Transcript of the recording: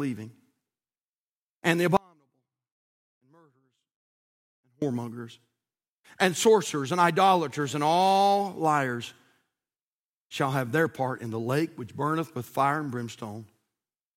unbelieving, and the whoremongers, and sorcerers, and idolaters, and all liars shall have their part in the lake which burneth with fire and brimstone,